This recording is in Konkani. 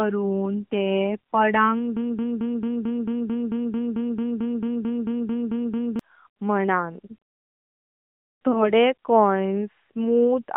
कारून ते पाडांग मनां। थोडे कॉइन स्मूथ